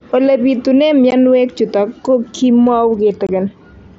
Ole pitune mionwek chutok ko kimwau kitig'�n